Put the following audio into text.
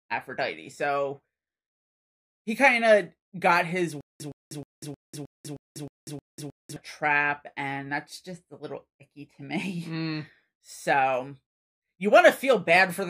Aphrodite. So he kind of got his a trap, and that's just a little icky to me. Mm. So you want to feel bad for the